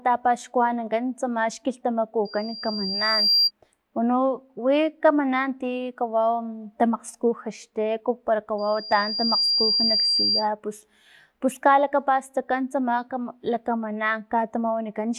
katapaxkuanankan tsama xkilhtamakukan lakamanan uno wi kamanan ti kawau tamakgskuj xteko para kawau taan tamakgskuj nak ciudadpus pus kalakapastakan tsama kam lakamanan katamawanikan